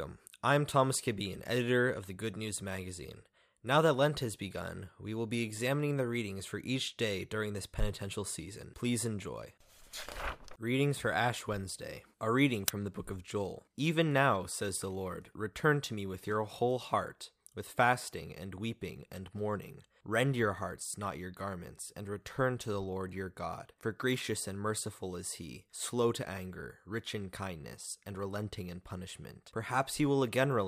I'm Thomas Cabeen, editor of the Good News Magazine. Now that Lent has begun, we will be examining the readings for each day during this penitential season. Please enjoy. Readings for Ash Wednesday. A reading from the book of Joel. Even now, says the Lord, return to me with your whole heart with fasting and weeping and mourning. Rend your hearts, not your garments, and return to the Lord your God. For gracious and merciful is he, slow to anger, rich in kindness, and relenting in punishment. Perhaps he will again